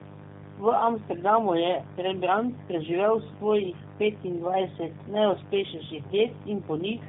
V Amsterdamu je Rembrandt preživel svojih petindvajset najuspešnejših let in po njih